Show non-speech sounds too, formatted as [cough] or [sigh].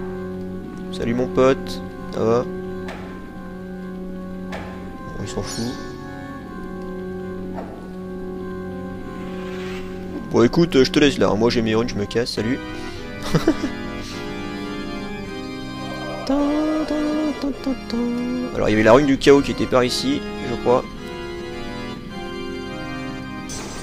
Salut, mon pote. Ça va Bon, il s'en fout. Bon écoute, euh, je te laisse là, hein. moi j'ai mes runes, je me casse, salut. [laughs] Alors il y avait la rune du chaos qui était par ici, je crois.